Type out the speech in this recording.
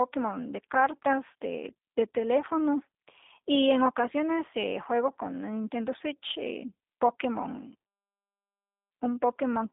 Pokémon de cartas, de, de teléfono y en ocasiones eh, juego con Nintendo Switch, eh, Pokémon, un Pokémon